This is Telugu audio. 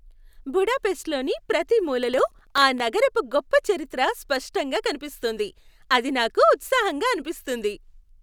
బుడాపెస్ట్లోని ప్రతి మూలలో ఆ నగరపు గొప్ప చరిత్ర స్పష్టంగా కనిపిస్తుంది, అది నాకు ఉత్సాహంగా అనిపిస్తుంది.